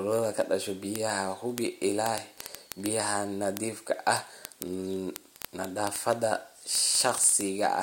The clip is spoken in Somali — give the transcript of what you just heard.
cudurrada ka dhasha biyaha, hubi ilaha biyaha nadiifka ah, nadaafadda shakhsi